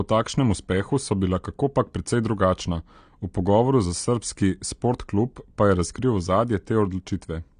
takšnem uspehu so bila kakopak precej drugačna, v pogovoru za srbski Sportklub pa je razkril ozadje te odločitve.